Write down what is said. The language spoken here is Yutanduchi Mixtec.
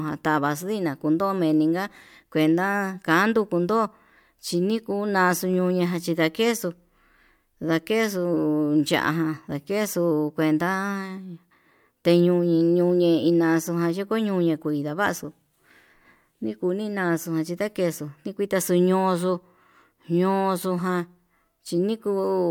tavaxnina, nomeninga kuenta kán ndukundu chinikuñaxu ñuñaján ndakexu ndakexu ya'á ján queso kuenta teño'o niñuñe ina xujan ndiko ñuñe, kundavaxu nikuini naxujan kendakexu nikuita xuñoxo ñoxo ján xhiniku